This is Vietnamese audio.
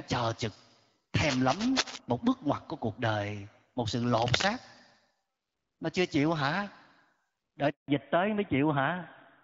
chờ chực thèm lắm một bước ngoặt của cuộc đời một sự lột xác mà chưa chịu hả đợi dịch tới mới chịu hả